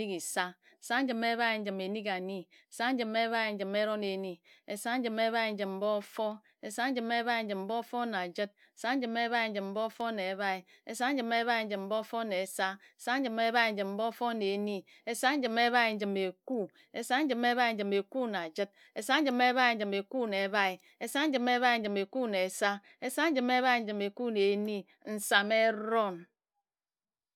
enighisa. Esam njim ebhae njim enighani. Esam njim ebhae njim eroneni Esam njim ebhae njim bofo. Esam njim ebhae njim bofo na jət. Esam njim ebhae njim bofo na ebhae. Esam njim ebhae njim bofo na esa. Esam njim ebhae njim bofo na eni. Esam njim ebhae njim eku. Esam ebhae njim ebhae njim eku na jət Esam njim ebhae njim eku na ebhae Esam njim ebhae njim eku na eso. Esam njim ebhae njim eku na eni. Esam njim ebhae njim eku nsam ebhae